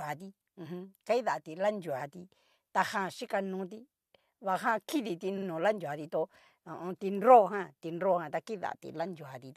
nruati jan ha hidati lia nruati tajan xhikanoti va jan kiditi no lia nruti tó ho o on. ti nrojan, ti nrojan kidati lia nruati